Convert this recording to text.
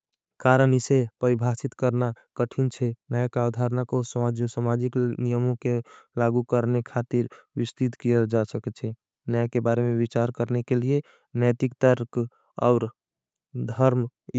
कारण इसे परिभासित। करना कठीन छे न्याय का उधार्णा को समाजिकल नियमों। के लागू करने खातिर विश्टित किया जाचक छे न्याय। के बारे में विचार करने के लिए नयतिक तरक और धर्म।